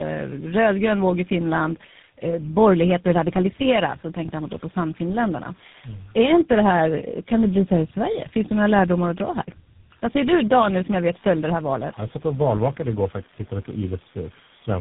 rödgrön våg i Finland, eh, borgerligheten radikaliseras. Och tänkte han då på Sannfinländarna. Mm. Är inte det här, kan det bli så här i Sverige? Finns det några lärdomar att dra här? Vad säger du Daniel som jag vet följde det här valet? Jag satt och valvakade igår faktiskt, tittade på Yles eh,